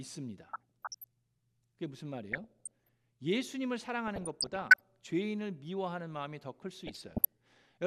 있습니다. 그게 무슨 말이에요? 예수님을 사랑하는 것보다 죄인을 미워하는 마음이 더 클 수 있어요.